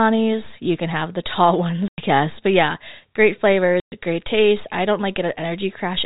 Alani's, you can have the tall ones, guess. But yeah, great flavors, great taste. I don't like get an energy crash